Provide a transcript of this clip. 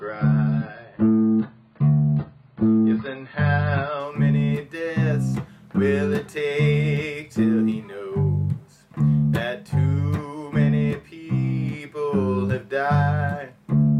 cry. Yes, and how many deaths will it take till he knows that too many people have died?